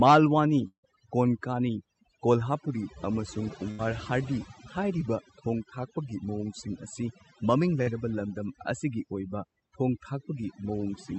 ꯃꯥꯜꯋꯅꯤ ꯀꯣꯟꯀꯅꯤ, ꯀꯣꯜꯍꯥꯄꯨꯔꯤ, ꯑꯃꯁꯨꯡ ꯋꯔꯍꯥꯙꯤ ꯍꯥꯏꯔꯤꯕ ꯊꯣꯡ ꯊꯥꯛꯄꯒꯤ ꯃꯑꯣꯡꯁꯤꯡ ꯑꯁꯤ ꯃꯃꯤꯡ ꯂꯩꯔꯕ ꯂꯝꯗꯝ ꯑꯁꯤꯒꯤ ꯑꯣꯏꯕ ꯊꯣꯡ ꯊꯥꯛꯄꯒꯤ ꯃꯑꯣꯡꯁꯤꯡꯒꯤ